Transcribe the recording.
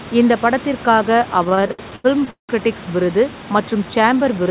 இந்தப் படத்திற்காக அவர் ஃபிலிம் கிரிட்டிக்ஸ் விருது மற்றும் சேம்பர்